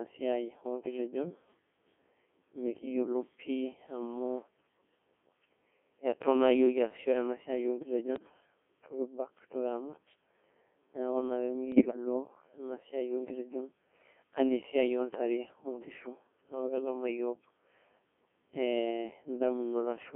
esiai oo ikitejon neeeku mikiyiolo pii amu etu naa iyiok kiyas enasiai oo inkitejon enaa enoo inkishu neeku kelamita iyiok